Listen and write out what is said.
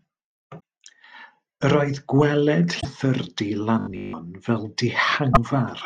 Yr oedd gweled Llythyrdy Lannion fel dihangfa